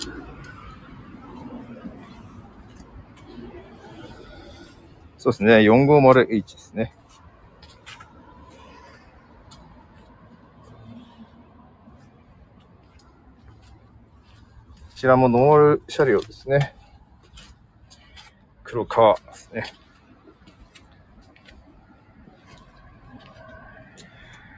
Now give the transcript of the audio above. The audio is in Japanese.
そうですね 4501, ですねこちらもノール車両ですね黒川ですね